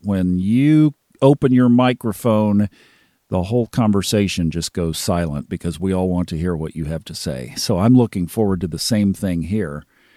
when you open your microphone the whole conversation just goes silent because we all want to hear what you have to say. So I'm looking forward to the same thing here.